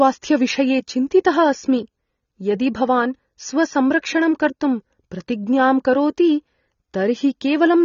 स्वास्थ्यविषये चिन्तितः अस्मि, यदि भवान् स्वसंरक्षणं कर्तुम् प्रतिज्ञां करोति तर्हि केवलं